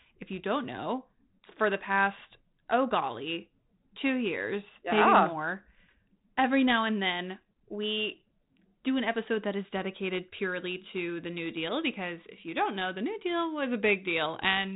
if you don't know, for the past oh golly, two years, yeah. maybe more. Every now and then, we do an episode that is dedicated purely to the New Deal because if you don't know, the New Deal was a big deal and